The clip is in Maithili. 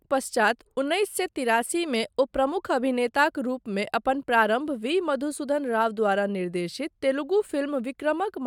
पश्चात उन्नैस सए तिरासीमे ओ प्रमुख अभिनेताक रूपमे अपन प्रारम्भ वी. मधुसूदन राव द्वारा निर्देशित तेलुगु फिल्म विक्रमक